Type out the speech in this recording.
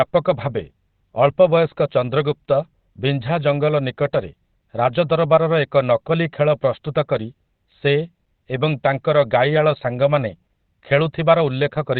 ବ୍ୟାପକ ଭାବେ, ଅଳ୍ପ ବୟସ୍କ ଚନ୍ଦ୍ରଗୁପ୍ତ ବିଞ୍ଝା ଜଙ୍ଗଲ ନିକଟରେ ରାଜଦରବାରର ଏକ ନକଲି ଖେଳ ପ୍ରସ୍ତୁତ କରି ସେ ଏବଂ ତାଙ୍କର ଗାଈଆଳ ସାଙ୍ଗମାନେ ଖେଳୁଥିବାର ଉଲ୍ଲେଖ